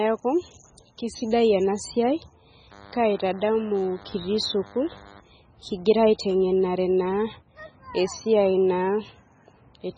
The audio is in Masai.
neaku kesidai enasiai kaitadamu atii sukul kingira aitadamu esiai e